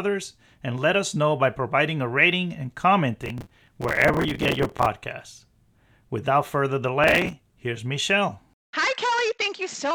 others and let us know by providing a rating and commenting wherever you get your podcasts. Without further delay, here's Michelle thank you so